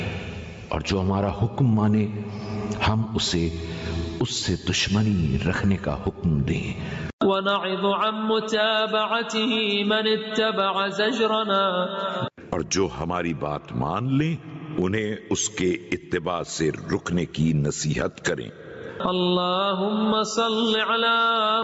اور جو ہمارا حکم مانے ہم اسے اس سے دشمنی رکھنے کا حکم دیں ونعض عن متابعته من اتبع زجرنا اور جو ہماری بات مان لیں انہیں اس کے اتباع سے رکنے کی نصیحت کریں اللہم صل علی